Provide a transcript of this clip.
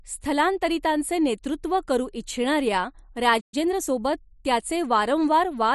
स्थलांतरितांचे नेतृत्व करू इच्छिणाऱ्या राजेंद्रसोबत त्याचे वारंवार वाद